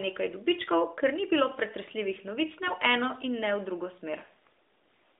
nekaj dobičkov, ker ni bilo pretresljivih novic ne v eno in ne v drugo smer.